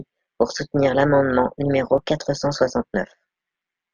pour soutenir l’amendement numéro quatre cent soixante-neuf.